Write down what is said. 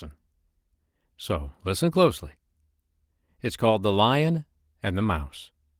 So, listen closely. It's called The Lion and the Mouse.